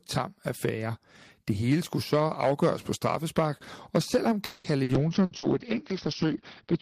tam affære. Det hele skulle så afgøres på straffespark, og selvom Kalle Jonsson tog et enkelt forsøg,